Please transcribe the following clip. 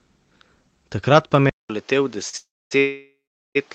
Takrat pa me je doletel deset let star spomin.